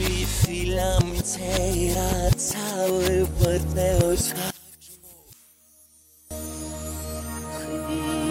მისილამ წერა წავებდეოს ხაჭმო ხი